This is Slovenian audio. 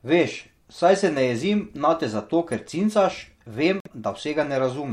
Veš, saj se ne jezim nate zato, ker cincaš, vem, da vsega ne